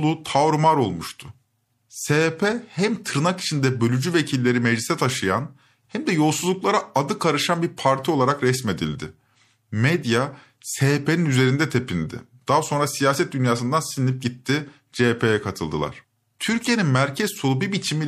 tavrumar olmuştu. SP hem tırnak içinde bölücü vekilleri meclise taşıyan hem de yolsuzluklara adı karışan bir parti olarak resmedildi. Medya CHP'nin üzerinde tepindi. Daha sonra siyaset dünyasından silinip gitti, CHP'ye katıldılar. Türkiye'nin merkez solu bir biçimiyle